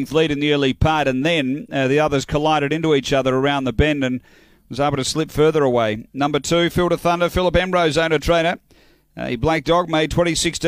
lead in the early part, and then uh, the others collided into each other around the bend and was able to slip further away. Number two, Field Thunder, Philip Emrose, owner trainer. A uh, black dog made 2016,